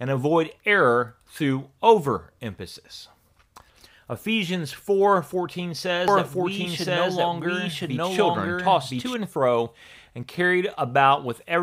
and avoid error through overemphasis. Ephesians 4:14 says that we should no longer be children tossed to and fro and carried about with every